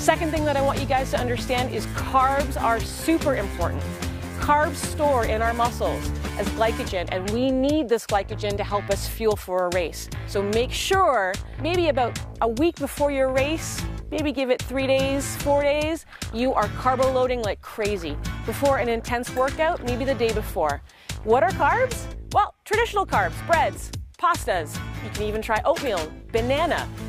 Second thing that I want you guys to understand is carbs are super important. Carbs store in our muscles as glycogen, and we need this glycogen to help us fuel for a race. So make sure, maybe about a week before your race, maybe give it three days, four days, you are carbo loading like crazy. Before an intense workout, maybe the day before. What are carbs? Well, traditional carbs, breads, pastas. You can even try oatmeal, banana,